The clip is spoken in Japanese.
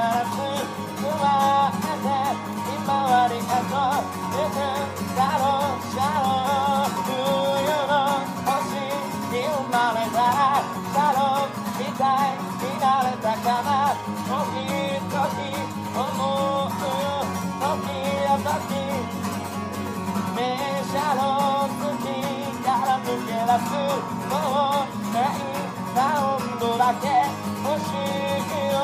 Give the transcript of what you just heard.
車の隙から抜け出すもうないサウンドだけ欲しい